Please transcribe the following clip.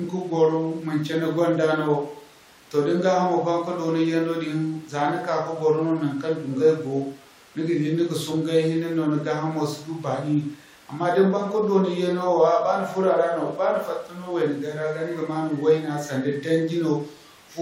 ka gwaro manci ni gonda no. Din gaa hamo ban ka doona yeeno dini za ni ka ka gwaro no naŋkaŋ duŋgay go ni ga di ni ga suŋgay hinne no ni gaahamo si du baani. Amma din baŋ ka doona yeeno wo a'a ba ni furo a ra no, ba ni fatta no wayna-garra ga ni ga ma no wayna sanda daŋji no,